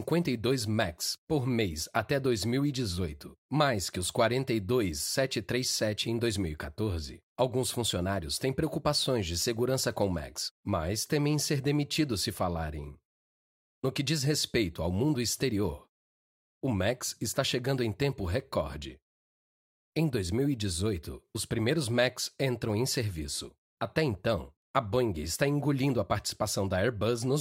52 MAX por mês até 2018, mais que os 42 737 em 2014. Alguns funcionários têm preocupações de segurança com MAX, mas temem ser demitidos se falarem. No que diz respeito ao mundo exterior, o MAX está chegando em tempo recorde. Em 2018, os primeiros MAX entram em serviço. Até então, a Boeing está engolindo a participação da Airbus nos